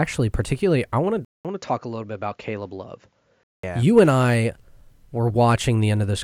actually, particularly, I want to I want to talk a little bit about Caleb Love. Yeah. You and I were watching the end of this